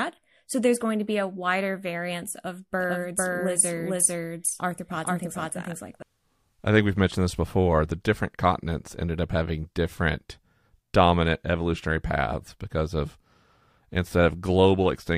So there's going to be a wider variance of birds, lizards, arthropods, and things like that. I think we've mentioned this before. The different continents ended up having different dominant evolutionary paths because of instead of global extinction